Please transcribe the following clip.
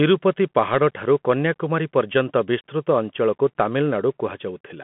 ତିରୁପତି ପାହାଡ଼ଠାରୁ କନ୍ୟାକୁମାରୀ ପର୍ଯ୍ୟନ୍ତ ବିସ୍ତୃତ ଅଞ୍ଚଳକୁ ତାମିଲନାଡୁ କୁହାଯାଉଥିଲା ।